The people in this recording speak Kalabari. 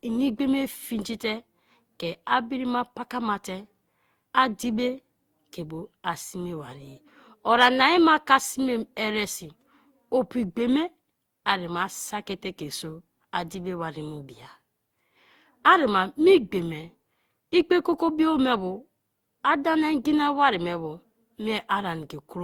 ini gbe me fingite ke a brima pakamate adibe ke mo a sme bare; o ani ma ke a sme eresi opu igbe me arima a saki te ke so adibe wari mu biya; ari ma me igbe me; igbe koko bio me bu, ada na ngi na wari me bu mie aria ai ke